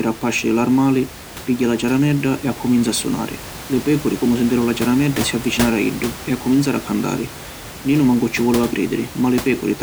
era a pasciri l’armali, pigghia la ciaramedda e accuminza a sunari. Li pecuri, comu sinteru la ciaramedda si avvicinaru a iddu e accuminzaru a cantari. Ninu mancu ci vuliva cridiri ma li pecuri